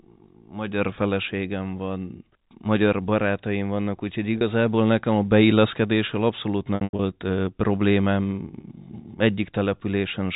magyar feleségem van, magyar barátaim vannak, úgyhogy igazából nekem a beilleszkedéssel abszolút nem volt eh, problémám egyik településen